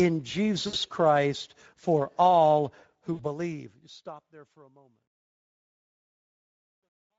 in Jesus Christ for all who believe. Just stop there for a moment. What